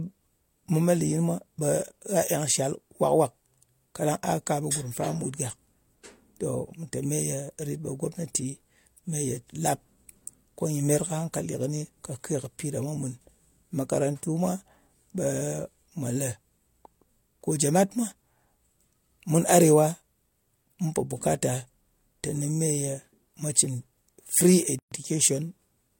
Mu me liyin mwa ɓe gha eng shall wak-wak, kaɗang a ka, ɓe gurm fa mut gak. To, mu te me ye rit, ɓe gomnati me ye lap, ko nyɨ meyer kɨ hankali kɨni ka pi ɗa mwa mùn. Makarantu mwa, ɓe mwa lē ko jemat mwa, mun arewa mu pò bùkata teni me ye mwa cɨn free education.